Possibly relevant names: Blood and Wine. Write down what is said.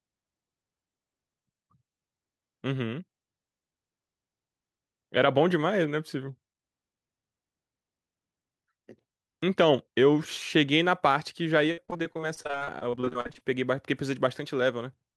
uhum. Era bom demais, não é possível. Então, eu cheguei na parte que já ia poder começar a- o Bloodwind, peguei, ba- porque precisa de bastante level, né?